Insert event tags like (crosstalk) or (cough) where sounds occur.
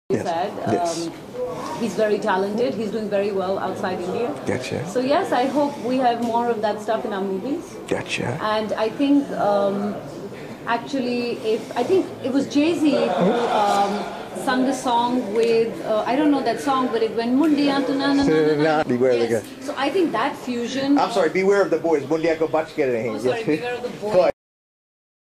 Yes. yes. Um, he's very talented. He's doing very well outside India. Gotcha. So yes, I hope we have more of that stuff in our movies. Gotcha. And I think um, actually, if I think it was Jay Z who um, sung the song with uh, I don't know that song, but it went Mundia to na na na. (laughs) Beware yes. of the guy. So I think that fusion. I'm sorry. Beware of the boys. Mundia ko bach ke rahe hain. Oh, sorry, beware of the (laughs) boys.